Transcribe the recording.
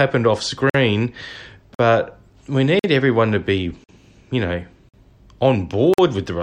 happened off screen, but we need everyone to be, you know, on board with the